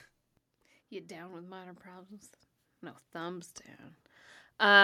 You down with modern problems? No, thumbs down.